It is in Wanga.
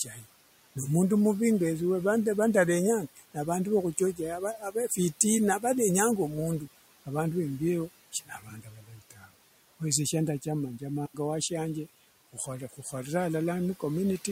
chae ne mundu muvii avandu vaa khuchochea va phitina valenyanga mundu avandu vya imbia eyo shinavandu valai tawe kho esie shandachama ni khokhorere alala mucommunity